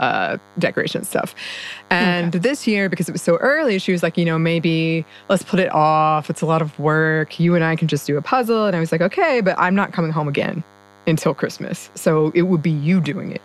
uh, decoration stuff. And okay. this year, because it was so early, she was like, you know, maybe let's put it off. It's a lot of work. You and I can just do a puzzle. And I was like, okay, but I'm not coming home again until Christmas. So it would be you doing it